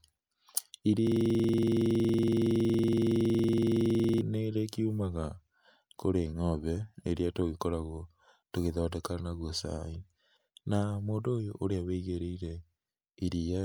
Iria-rĩ nĩrĩkiumaga kũrĩ ng'ombe, ĩrĩa tũgĩkoragwo tũgĩthondeka naguo cai. Na, mũndũ ũyũ ũrĩa wĩigĩrĩire iria